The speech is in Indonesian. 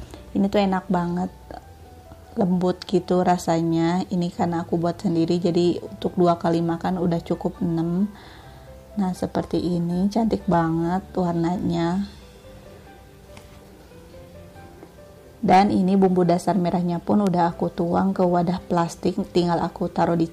Ini tuh enak banget, lembut gitu rasanya. Ini karena aku buat sendiri, jadi untuk dua kali makan udah cukup 6. Nah seperti ini, cantik banget warnanya. Dan ini bumbu dasar merahnya pun udah aku tuang ke wadah plastik, tinggal aku taruh di